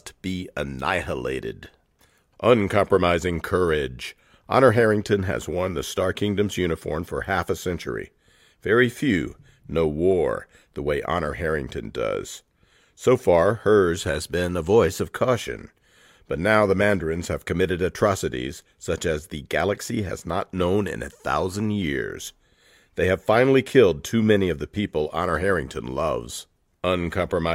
be annihilated. Uncompromising courage. Honor Harrington has worn the Star Kingdom's uniform for half a century. Very few know war the way Honor Harrington does. So far, hers has been a voice of caution. But now the Mandarins have committed atrocities such as the galaxy has not known in a thousand years. They have finally killed too many of the people Honor Harrington loves. Uncompromising